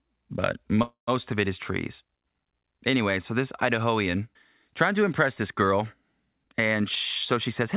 but most of it is trees. Anyway, so this Idahoan trying to impress this girl, and sh- so she says,